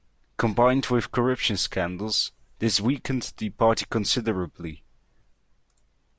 Combined with corruption scandals, this weakened the party considerably.